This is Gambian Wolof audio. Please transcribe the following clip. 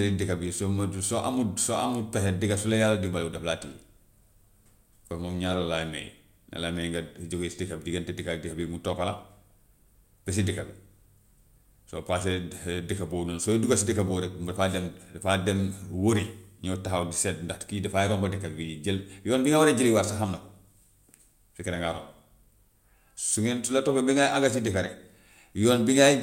dëkk bi soo moytuwul soo amut soo amut pexe dëgg su la yàlla dimbalewul daf laa téye. Kooku moom ñaan la laa may, na la may nga jóge si dëkk bi diggante dëkk ak dëkk bi mu topp la ba si dëkk bi, soo paasee dëkk dëkk boobu noonu sooy dugga si dëkk boobu rek dafaa dem dafaa dem wëri ñëw taxaw di seet ndax kii dafay romb dëkk bii nii jël, yoon bi nga war a jëliwaat sax xam na ko, fekk dangaa romb, su ngeen su la toppee ba ngay engager dëkk rek yoon bi ngay